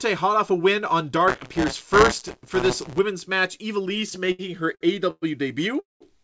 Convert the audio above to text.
hot off a win on Dark, appears first for this women's match. Ivelisse making her AW debut.